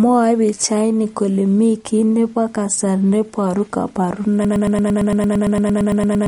Mwae pichainik kole mi ki nebo kasari neborye kaborunet